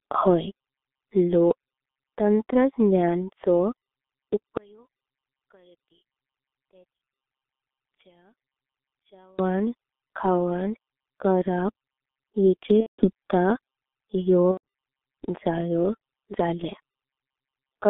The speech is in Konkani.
हे लोक तंत्रज्ञानचो उपयोग करपी तेच्यो। जेवण खावण करप येचर सुधार येऊँक जायो जल्य।